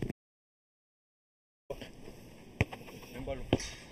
줘봐. 왼발로.